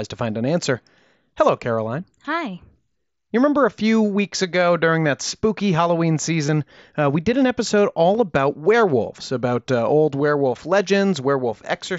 to find an answer. Hello, Caroline. Hi. You remember a few weeks ago during that spooky Halloween season, uh, we did an episode all about werewolves, about uh, old werewolf legends, werewolf